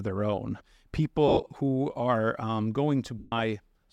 their own. People who are um, going to buy,